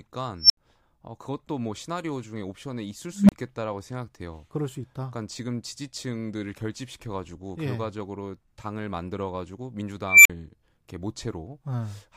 보니까 어, 그것도 뭐 시나리오 중에 옵션에 있을 있겠다라고 생각돼요. 그럴 수 있다. 그러니까 지금 지지층들을 결집시켜가지고 예. 결과적으로 당을 만들어가지고 민주당을 이렇게 모체로 아.